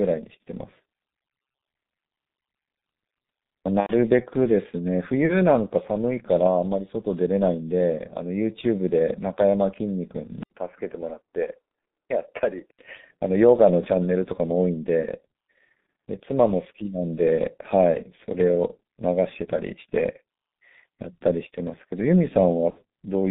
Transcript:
ぐらいにしてます。なるべくですね、冬なんか寒いからあんまり外出れないんで、あの、YouTube で中山きんに君に助けてもらって、やったり、あの、ヨガのチャンネルとかも多いんで、で、妻も好きなんで、はい、それを流してたりして、やったりしてますけど、ユミさんはどう